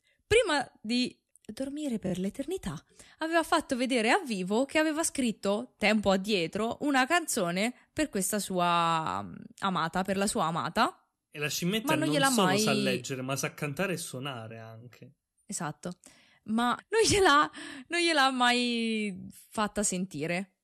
prima di dormire per l'eternità aveva fatto vedere a vivo che aveva scritto tempo addietro una canzone per questa sua mm, amata, per la sua amata. E la scimmietta non, non solo mai... sa leggere, ma sa cantare e suonare anche. Esatto. Ma non gliela, non gliela ha mai fatta sentire